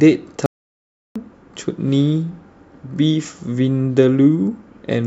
Date Chutney Beef Vindaloo